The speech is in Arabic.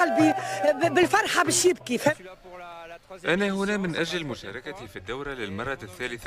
قلبي بالفرحة باش يبكي أنا هنا من أجل المشاركة في الدورة للمرة الثالثة